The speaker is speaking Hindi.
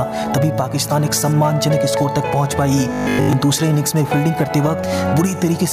तभी पाकिस्तान एक सम्मानजनक स्कोर तक पहुंच पाई लेकिन दूसरे इनिंग्स में फील्डिंग करते वक्त बुरी तरीके